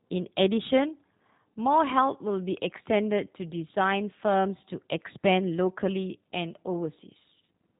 in addition more help will be extended to design firms to expand locally and overseas